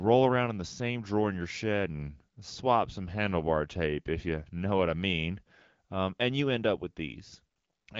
roll around in the same drawer in your shed and swap some handlebar tape, if you know what I mean. Um, and you end up with these.